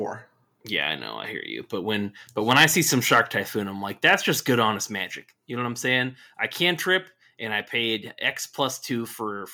four. Yeah, I know, I hear you. But when but when I see some Shark Typhoon, I'm like, that's just good, honest magic. You know what I'm saying? I can trip, and I paid X plus two for